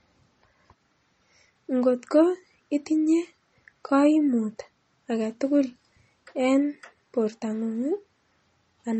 ngotko itinye koimut age tugul en bortang'ung